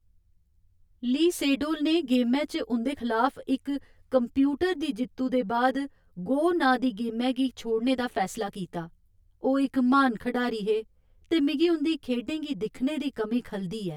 ली सेडोल ने गेमै च उं'दे खलाफ इक कंप्यूटर दी जित्तु दे बाद "गो" नांऽ दी गेमै गी छोड़ने दा फैसला कीता। ओह्‌ इक म्हान खढारी हे ते मिगी उं'दी खेढें गी दिक्खने दी कमी खलदी